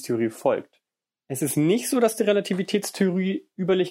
folgt. Es ist nicht so, dass die Relativitätstheorie